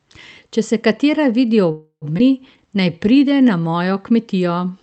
Če se katera vidi ob meni, naj pride na mojo kmetijo!